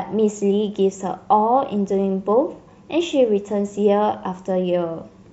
but Miss Lee gives her all in doing both and she returns year after year